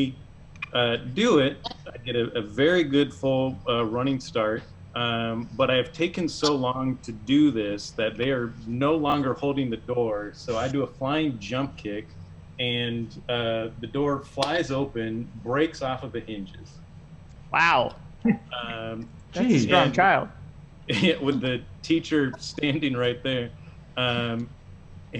uh, do it, I get a, a very good full uh, running start. Um, but I have taken so long to do this that they are no longer holding the door. So I do a flying jump kick, and uh, the door flies open, breaks off of the hinges. Wow. Um, That's a strong and, child. with the teacher standing right there. Um,